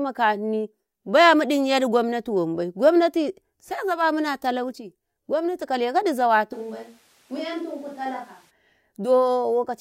ma kahni baya mu ɗinyadi gwamnati wanbai, gwamnati sai zaba mune a talauci, gwamnati kalekadi zawatin bai mu 'yantinku talaka doh kaci